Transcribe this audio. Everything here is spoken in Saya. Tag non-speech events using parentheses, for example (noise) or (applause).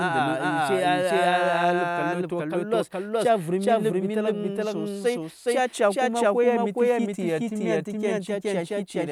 tsin dhiniŋ ɓet, se a (hesitation) lhb yelgən boll. To kallos ca: vhrmə lhb kə ya:lgən sosai, ca ca: kuma in yan məi tə tsitə ye:r tə myan dya mə kyan,